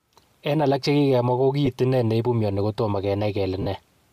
En alak en chegikemwa ko kit inei ne ipu mioni kotomo kenai kele ne.